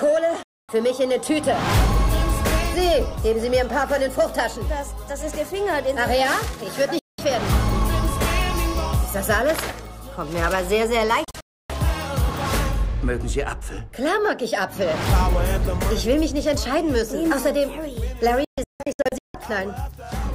Kohle für mich in eine Tüte. Sie, geben Sie mir ein paar von den Fruchttaschen. Das, das ist Ihr Finger, den... Ach ja? Ich würde nicht frech werden. Ist das alles? Kommt mir aber sehr, sehr leicht vor. Mögen Sie Apfel? Klar mag ich Apfel. Ich will mich nicht entscheiden müssen. Außerdem, Larry, sie sagt, ich soll sie abknallen.